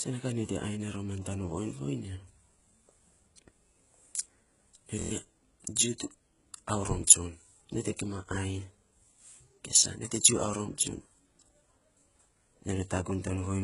sen na ka nyo te ainy ya tana voiiny voiny. Nyo te jiu aurom tsun, nyo te kima ainy, ge sa, nyo te jiu, aurom tsun. Nyo te tagun tan voiny